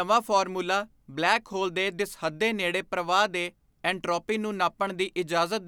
ਨਵਾਂ formula black hole ਦੇ ਦਿਸਹੱਦੇ ਨੇੜੇ ਪ੍ਰਵਾਹ ਦੇ ਐਂਟ੍ਰੌਪੀ ਨੂੰ ਨਾਪਣ ਦੀ ਇਜਾਜ਼ਤ